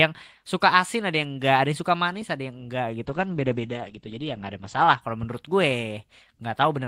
yang suka asin ada yang enggak ada yang suka manis ada yang enggak gitu kan beda-beda gitu jadi ya nggak ada masalah kalau menurut gue nggak tahu bener